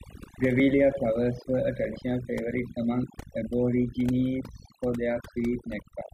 Grevillea flowers were a traditional favourite among Aborigines for their sweet nectar.